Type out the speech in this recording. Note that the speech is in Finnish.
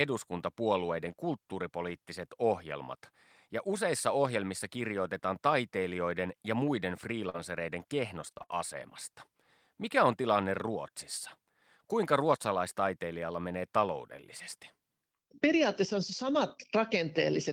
eduskuntapuolueiden kulttuuripoliittiset ohjelmat, ja useissa ohjelmissa kirjoitetaan taiteilijoiden ja muiden freelancereiden kehnosta asemasta. Mikä on tilanne Ruotsissa? Kuinka ruotsalaistaiteilijalla menee taloudellisesti? periaatteessa on samat rakenteelliset